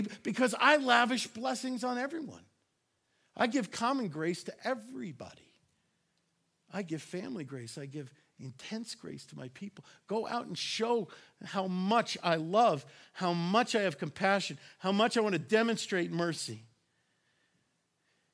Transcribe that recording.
because I lavish blessings on everyone. I give common grace to everybody. I give family grace. I give intense grace to my people. Go out and show how much I love, how much I have compassion, how much I want to demonstrate mercy.